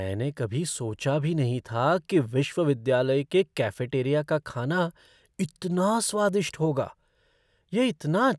मैंने कभी सोचा भी नहीं था कि विश्वविद्यालय के कैफ़ेटेरिया का खाना इतना स्वादिष्ट होगा। यह इतना